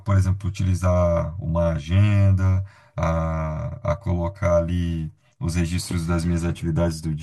por exemplo, utilizar uma agenda, a, a colocar ali os registros das minhas atividades do